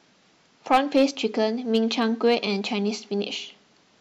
Prawn Paste Chicken Min Chiang Kueh and Chinese Spinach